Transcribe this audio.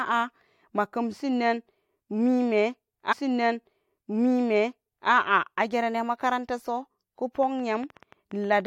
a'a makemsin nen mime a'a agerene makarantaso kupog nyam